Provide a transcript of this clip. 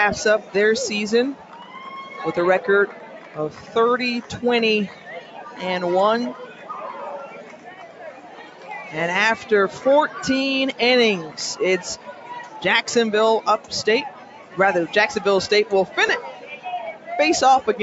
wraps up their season with a record of 30, 20, and 1. And after 14 innings, it's Jacksonville Upstate, rather Jacksonville State will finish face off